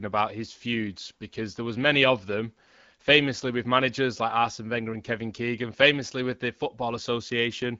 about his feuds because there was many of them. Famously with managers like Arsene Wenger and Kevin Keegan, famously with the Football Association,